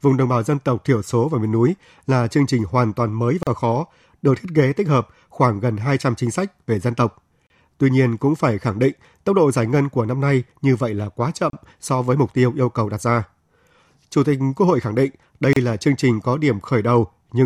vùng đồng bào dân tộc thiểu số và miền núi là chương trình hoàn toàn mới và khó, được thiết kế tích hợp khoảng gần 200 chính sách về dân tộc. Tuy nhiên cũng phải khẳng định tốc độ giải ngân của năm nay như vậy là quá chậm so với mục tiêu yêu cầu đặt ra. Chủ tịch Quốc hội khẳng định đây là chương trình có điểm khởi đầu nhưng